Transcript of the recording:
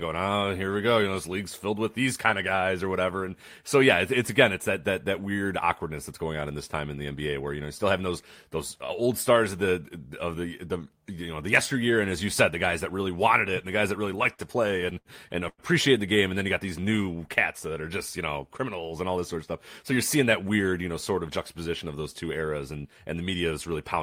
going oh here we go you know this league's filled with these kind of guys or whatever and so yeah it's, it's again it's that that that weird awkwardness that's going on in this time in the NBA where you know you still having those those old stars of the of the the you know the yesteryear and as you said the guys that really wanted it and the guys that really liked to play and and appreciated the game and then you got these new cats that are just you know criminals and all this sort of stuff so you're seeing that weird you know sort of juxtaposition of those two eras and and the media is really pouncing